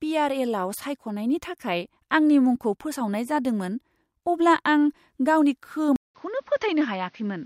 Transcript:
P. R. L. आव सायख'नायनि थाखाय आंनि मुंखौ फोसावनाय जादोंमोन अब्ला आं गावनि खोमाखौनो फोथायनो हायाखैमोन।